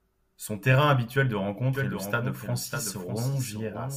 Son terrain habituel de rencontres est le stade Francis-Rongiéras.